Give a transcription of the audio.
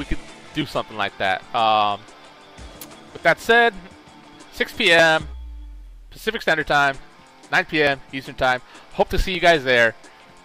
could do something like that. Um, with that said, 6 p.m. Pacific Standard Time, 9 p.m. Eastern Time. Hope to see you guys there.